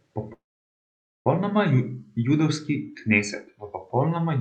Popolnoma judovski kneset v popolnoma